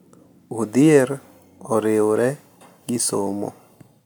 Odhier oriwre gi somo,